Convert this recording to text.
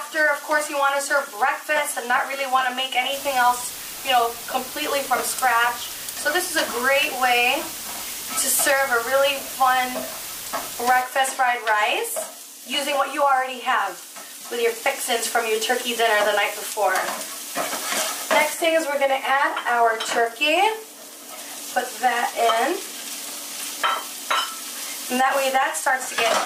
after, of course, you want to serve breakfast and not really want to make anything else, you know, completely from scratch. So this is a great way to serve a really fun breakfast fried rice using what you already have with your fixins from your turkey dinner the night before. Next thing is we're going to add our turkey. Put that in. And that way that starts to get